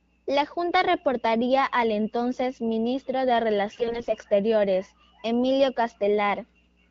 La Junta reportaría al entonces Ministro de Relaciones Exteriores, Emilio Castelar.